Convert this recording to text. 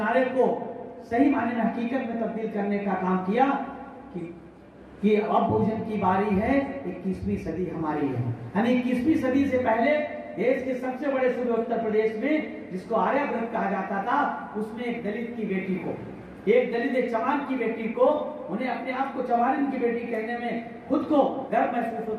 नारे को सही माने में हकीकत में तब्दील करने का काम किया कि कि अब भोजन की बारी है इक्कीसवीं सदी हमारी है यानी इक्कीसवीं सदी से पहले देश के सबसे बड़े सूबे उत्तर प्रदेश में जिसको आर्यव्रत कहा जाता था उसमें एक दलित की बेटी को एक दलित एक चमान की बेटी को उन्हें अपने आप को चवारिन की बेटी कहने में खुद को गर्व महसूस